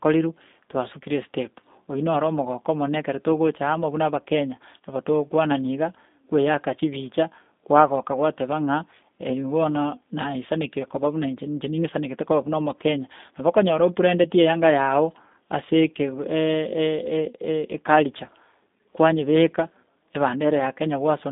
biakorirwe twasukire estep, oywo noro omogoko omonene ekero togocha amo buna abakenya, nabo togokwanani iga, kweyaka chibicha, kwagoka kwateba ng'a eywo bono naisanekire koba buna inche, inche ning'isanegete koba buna omokenya. Nabo okonyora obrendeti eyanga yago ase ekeg e- e- e- e eculture, kwanyebeka, ebandera ya kenya gwasona,